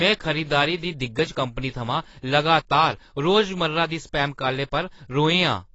में खरीदारी दी दिग्गज कंपनी थमां लगातार रोजमर्रा दी स्पैम कालें पर रोहैं आं।